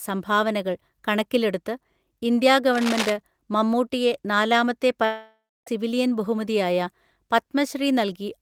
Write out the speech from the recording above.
സംഭാവനകൾ കണക്കിലെടുത്ത് India government, മമ്മൂട്ടിയെ നാലാമത്തെ സിവിലിയൻ ബഹുമതിയായ പത്മശ്രീ നൽകി